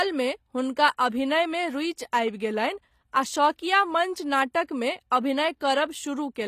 कालमे हुनका अभिनयमे रुचि आबि गेलनि आ शौकिया मञ्च नाटकमे अभिनय करब शुरू